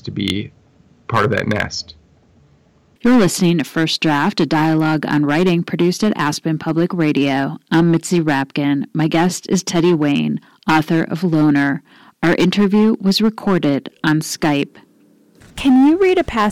to be part of that nest. You're listening to First Draft, a dialogue on writing produced at Aspen Public Radio. I'm Mitzi Rapkin. My guest is Teddy Wayne, author of Loner. Our interview was recorded on Skype. Can you read a